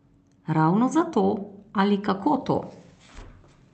Ravno zato ali kako to?